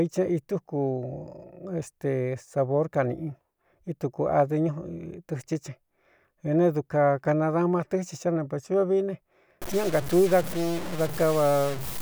ica itúku este sabor ka nīꞌi ítuku adɨ ñú tɨchɨ́ ce de ne duka kanadama tɨ́chɨ xá ne vēchu vo vií ne ñá nkātuu i dá kuꞌun dá kava